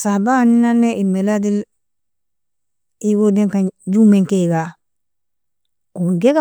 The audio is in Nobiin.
sahaba ininani eidmiladel egodinkan jomenkeiga, awalinkelka